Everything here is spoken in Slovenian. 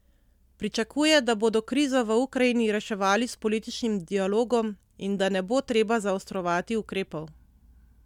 Pričakuje, da bodo krizo v Ukrajini reševali s političnim dialogom in da ne bo treba zaostrovati ukrepov.